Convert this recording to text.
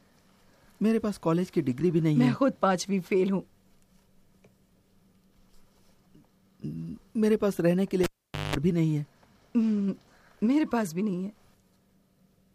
मेरे पास कॉलेज की डिग्री भी नहीं मैं है खुद पांचवी फेल हूं मेरे पास रहने के लिए भी नहीं है हम्म, मेरे पास भी नहीं है